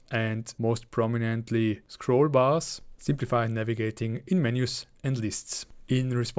and most prominently scroll bars simplify navigating in menus and lists. In